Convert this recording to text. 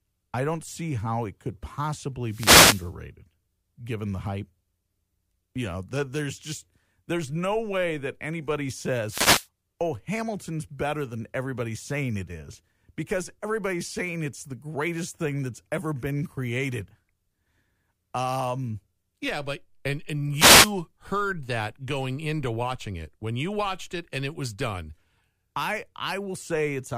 I don't see how it could possibly be underrated given the hype. You know, the, there's just there's no way that anybody says, "Oh, Hamilton's better than everybody's saying it is." because everybody's saying it's the greatest thing that's ever been created. Um, yeah, but and and you heard that going into watching it when you watched it and it was done. I I will say it's